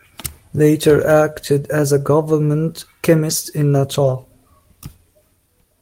Later acted as a Government Chemist in Natal.